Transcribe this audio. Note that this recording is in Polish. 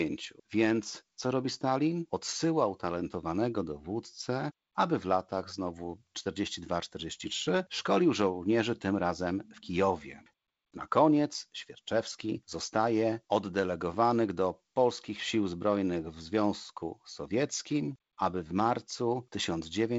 pięciu. Więc co robi Stalin? Odsyła utalentowanego dowódcę, aby w latach znowu 42-43 szkolił żołnierzy tym razem w Kijowie. Na koniec Świerczewski zostaje oddelegowany do polskich sił zbrojnych w Związku Sowieckim, aby w marcu